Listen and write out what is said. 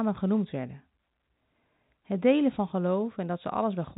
genoemd werden. Het delen van geloof en dat ze alles bij God